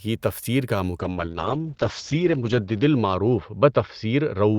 کی تفسیر کا مکمل نام تفسیر مجددی المعروف بہ تفسیر